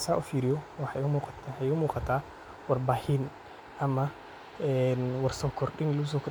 saa ufiriyo waxay uu muuqataa warbaahin ama een warsan kordhin lagu soo